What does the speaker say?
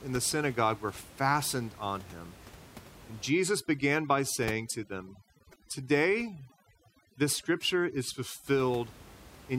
in the synagogue were fastened on him. And Jesus began by saying to them, Today, this scripture is fulfilled in